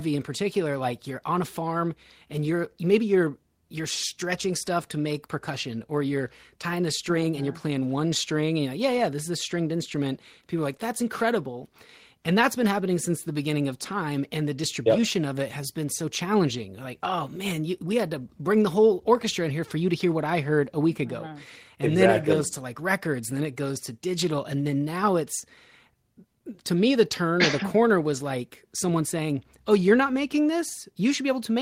in particular. Like, you're on a farm, and you're maybe you're you're stretching stuff to make percussion, or you're tying a string and you're mm-hmm. playing one string. And like, yeah, yeah, this is a stringed instrument. People are like, that's incredible. And that's been happening since the beginning of time, and the distribution yep. of it has been so challenging. Like, oh man, you, we had to bring the whole orchestra in here for you to hear what I heard a week ago. Uh-huh. And exactly. then it goes to like records, and then it goes to digital, and then now it's to me the turn or the corner was like someone saying oh you're not making this you should be able to